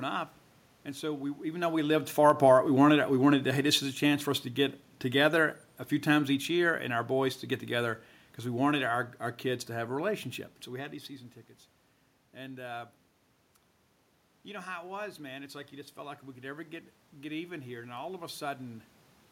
up, and so we, even though we lived far apart, we wanted we wanted to, hey, this is a chance for us to get together a few times each year, and our boys to get together because we wanted our our kids to have a relationship. So we had these season tickets, and uh, you know how it was, man. It's like you just felt like we could ever get get even here, and all of a sudden